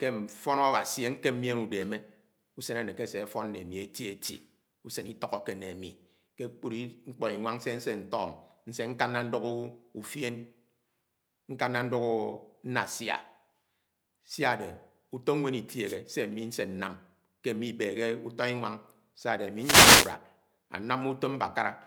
Awasi akóm nyien údómé usén anéké ase afón né ami eti eti, úsen itọhọké ne ami. Kpúkprú ñkpọ inwáng se ansé ntọ, nse nkáná ndúk ufien, ñkána ndúk ññásia sa-ádé utóm nwón itiéhe se ami nse nam ke mibéhé útó inwáng. Sa-ade ami nyáma úruá, námá utóm mbákálá,